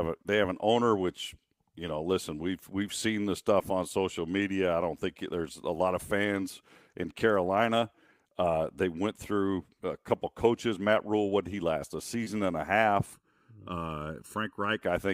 they have an owner which you know, listen, we've we've seen the stuff on social media. I don't think there's a lot of fans in Carolina. Uh, they went through a couple coaches. Matt Rhule, what he last a season and a half. Mm-hmm. Uh, Frank Reich, I think